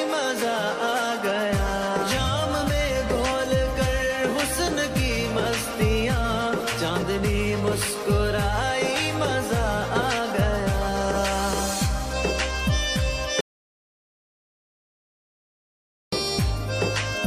مزہ گیا جام میں گھول کر حسن کی مستیاں چاندنی مسکرائی مزہ